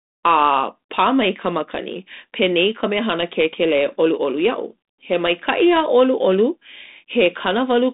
a pā mai ka makani, penei ka mehana kēkelē ʻoluʻolu iaʻu. He maikaʻi a ʻoluʻolu he